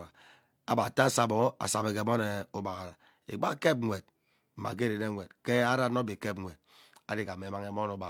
agba ataa asagbo asame ghee emone ugbghara agba ataa asa gboo asseme ghee enyone ughaghara egbi akep nwet mma gee rene nwet ghee ari ano be ikep ari ghama imang emone ugbaghara